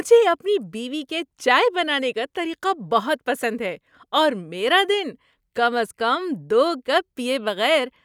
مجھے اپنی بیوی کے چائے بنانے کا طریقہ بہت پسند ہے اور میرا دن کم از کم دو کپ پیئے بغیر